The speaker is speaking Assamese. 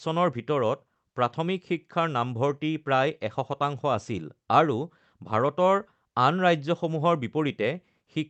চনৰ ভিতৰত প্ৰাথমিক শিক্ষাৰ নামভৰ্তি প্ৰায় ১০০% আছিল, আৰু ভাৰতৰ আন ৰাজ্যসমূহৰ বিপৰীতে